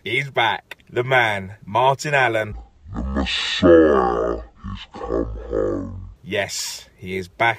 He's back. The man, Martin Allen, the messiah, he's come home. Yes, he is back